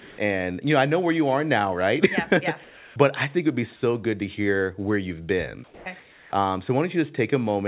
and you know, I know where you are now, right? Yeah, yeah. but I think it would be so good to hear where you've been. Okay. Um, so why don't you just take a moment